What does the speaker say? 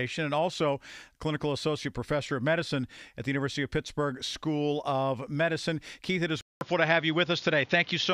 and also clinical associate professor of medicine at the University of Pittsburgh School of Medicine. Keith, it is wonderful to have you with us today. Thank you so